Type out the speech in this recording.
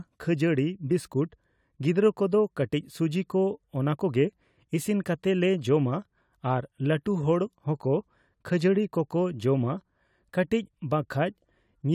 ᱠᱷᱟᱹᱡᱟᱹᱲᱤ, ᱵᱤᱥᱠᱩᱴ ᱜᱤᱫᱽᱨᱟᱹ ᱠᱚᱫᱚ ᱠᱟᱹᱴᱤᱪ ᱥᱩᱡᱤ ᱠᱚ ᱚᱱᱟ ᱠᱚᱜᱮ ᱿ ᱤᱥᱤᱱ ᱠᱟᱛᱮᱞᱮ ᱡᱚᱢᱟ ᱟᱨ ᱞᱟᱹᱴᱩ ᱦᱚᱲ ᱦᱚᱸᱠᱚ ᱠᱷᱟᱹᱡᱟᱹᱲᱤ ᱠᱚᱠᱚ ᱡᱚᱢᱟ ᱠᱟᱹᱴᱤᱪ ᱵᱟᱠᱷᱟᱡ